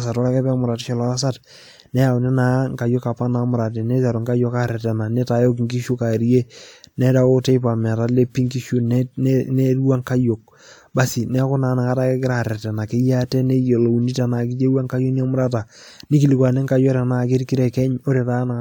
keuratiso oltasat. neyauni naa nkayiok apa naamurati. niteru nkayiok aareteana nitayok nkishu kaarie, neeu teipa metalepi. nerua nkayiok. neeku naa inakata, kegira aaretena ate neyiolouni tenaa kitieuwuo enkayioni emurata, nikilikuani nkayiok tenaa ketii